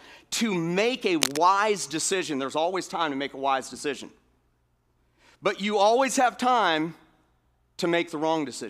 to make a wise decision. There's always time to make a wise decision. But you always have time to make the wrong decision,